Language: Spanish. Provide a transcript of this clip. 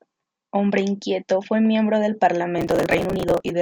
Hombre inquieto, fue miembro del Parlamento del Reino Unido y de